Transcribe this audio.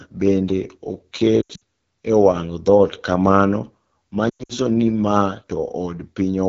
bende oket e wang' dhot kamano manyisoni ma to od piny